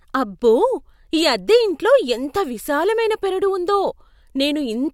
అబ్బో, ఈ అద్దె ఇంట్లో ఎంత విశాలమైన పెరడు ఉందో, నేను ఇంత